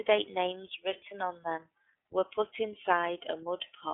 names written on them, were put inside a mud pot.